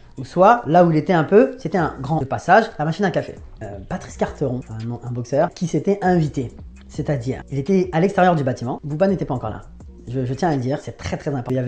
ou soit là où il était un peu, c'était un grand de passage, la machine à café. Euh, Patrice Carteron, un, un boxeur, qui s'était invité. C'est-à-dire, il était à l'extérieur du bâtiment, Booba n'était pas encore là je, tiens à le dire, c'est très très important y avait